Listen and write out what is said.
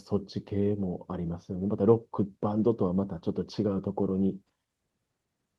そっち系もありますよね。またロックバンドとはまたちょっと違うところに。